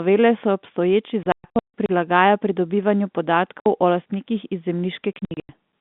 novele se obstoječi zakon prilagaja pridobivanju podatkov o lastnikih iz zemljiške knjige.